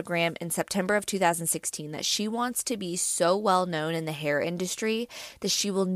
Instagram in September of 2016 that she wants to be so well known in the hair industry that she will